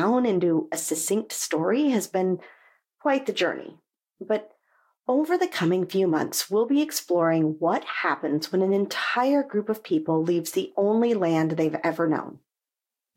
down into a succinct story has been quite the journey. But over the coming few months, we'll be exploring what happens when an entire group of people leaves the only land they've ever known.